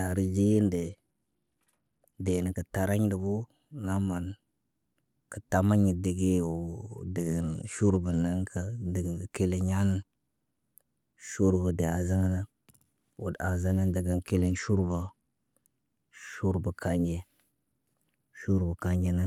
dariɟeyen de dee ne kə taraɲ ndogo, naman kətaman dege woo dege nuuʃ ʃuruba naŋg ka degen kəle ɲahan. Ʃurba daaza nana wot aaza na ndagan kileɲ ʃurba. Ʃurba kanɟe, ʃurba kanɟe nan.